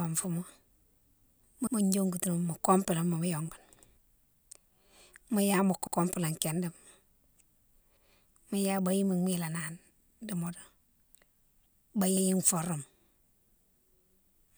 wonfou ma, mo diongoutoune mo compléma mo yongoune, mo ya mo complé kindé ma, mo ya biyima miléna ni di modo, bayi foroma,